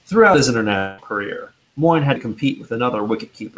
Throughout his international career, Moin had to compete with another wicket-keeper,